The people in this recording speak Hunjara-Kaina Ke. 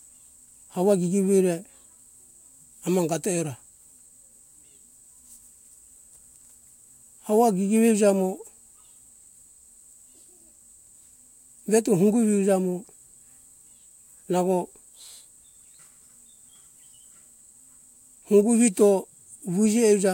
hauva gigi veure amangato eora. Hauva gigi veuja mo veto hungu viuja mo nango, hungu vito vuji euja